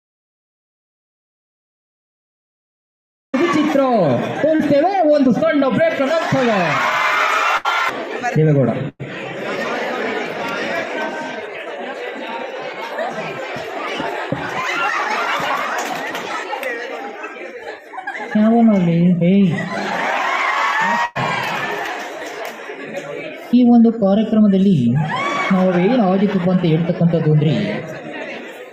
ರೋಜಾನು ವಿಚಿತ್ರ ತೋರಿಸ್ತೇವೆ ಒಂದು ಸಣ್ಣ ಬ್ರೇಕ್ ನಂತರ ದೇವೇಗೌಡ ಯಾವನಲ್ಲಿ ಹೇ ಈ ಒಂದು ಕಾರ್ಯಕ್ರಮದಲ್ಲಿ ನಾವು ಏನು ಅಂತ ಹೇಳ್ತಕ್ಕಂಥದ್ದು ಅಂದರೆ